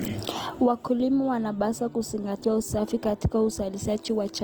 Wakulima wanapaswa kuzingatia usafi katika uzalishaji wa